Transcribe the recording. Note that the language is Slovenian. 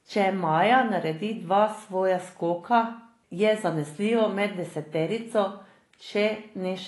Če Maja naredi dva svoja skoka, je zanesljivo med deseterico, če ne